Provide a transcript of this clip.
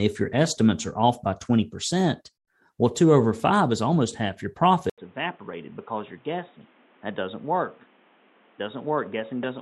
if your estimates are off by 20%, well, two over five is almost half your profits evaporated because you're guessing. That doesn't work. Doesn't work. Guessing doesn't